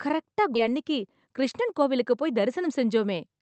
கரெக்ட்டா அன்னிக்கு கிருஷ்ணன் கோவிலுக்குப் போய் தரிசனம் செஞ்சோமே...